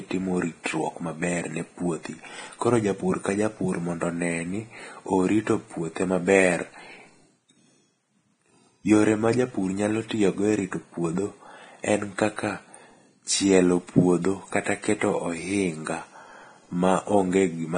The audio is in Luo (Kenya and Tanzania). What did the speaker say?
itimo ritruok maber ne puothi. Koro japur ka japur mondo one ni orito puothe maber. Yore ma japur nyalo tiyogo e rito puodho en kaka chielo puodho kata keto ohinga ma onge